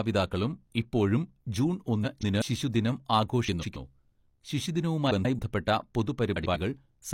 മാതാപിതാക്കളും ഇപ്പോഴും ജൂൺ ഒന്നിന്‌ ശിശുദിനം ആഘോഷിക്കുന്നു, ശിശുദിനവുമായി ബന്ധപ്പെട്ട പൊതു പരിപാടികൾ